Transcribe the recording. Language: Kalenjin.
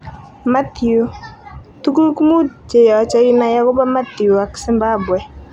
Mathew:tukuk mut cheyoche inai okobo Mathew ak Zimbabwe